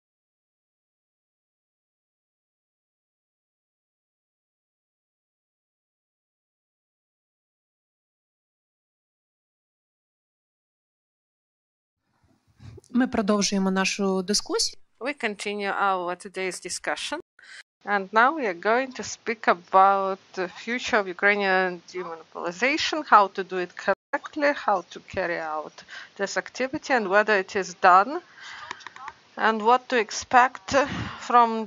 Ми продовжуємо нашу дискусію. We continue our today's discussion, and now we are going to speak about the future of Ukrainian demonopolization, how to do it correctly, how to carry out this activity, and whether it is done, and what to expect from